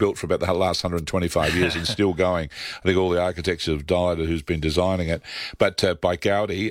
built for about the last 125 years and still going. I think all the architects have died who's been designing it, but uh, by Gaudi.